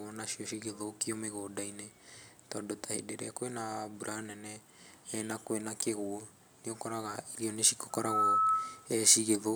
macio cigĩthũkio mĩgũnda-inĩ tondũ ta hĩndĩ ĩrĩa kwĩna mbura nene na kwĩna kĩguũ, nĩ ũkoraga irio nĩ cigĩkoragwo cigĩthũkio,